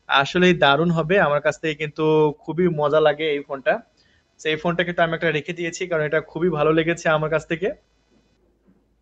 আসলেই দারুণ হবে আমার কাছ থেকে কিন্তু খুবই মজা লাগে এই ফোনটা সেই এই ফোনটা কিন্তু আমি একটা রেখে দিয়েছি কারণ এটা খুবই ভালো লেগেছে আমার কাছ থেকে